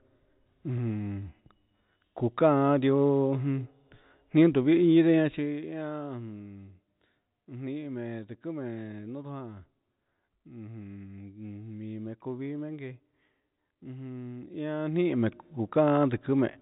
ujun cucaan ndioo jun induvii yindia chian ujun mee ndiquimi nuan ujun necuuve gueen ian nihin mecuca ndiqui me